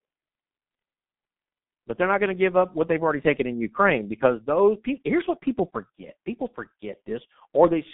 but they're not going to give up what they've already taken in Ukraine because those people, here's what people forget. People forget this, or they